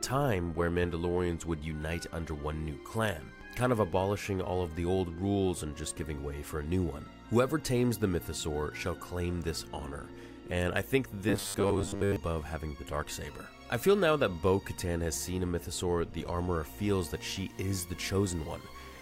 time where Mandalorians would unite under one new clan, kind of abolishing all of the old rules and just giving way for a new one. Whoever tames the mythosaur shall claim this honor, and I think this goes way above having the dark saber. I feel now that Bo Katan has seen a mythosaur, the armorer feels that she is the chosen one,